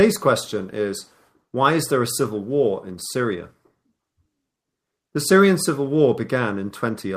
Today's question is Why is there a civil war in Syria? The Syrian civil war began in 2011.